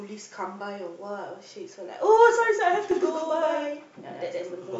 police come by or what oh shit so like sorry sorry I have to go bye ya that's the